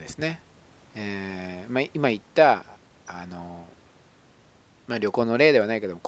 ですね、えー、まあ、今言った、あの、まあ、旅行の例ではないけども、